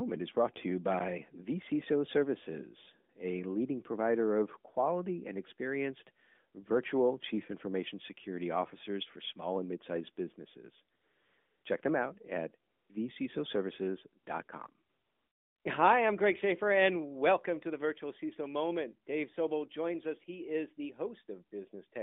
moment is brought to you by vCISO Services, a leading provider of quality and experienced virtual chief information security officers for small and mid-sized businesses. Check them out at vcisoservices.com. Hi, I'm Greg Schaefer, and welcome to the virtual CISO moment. Dave Sobel joins us. He is the host of Business Tech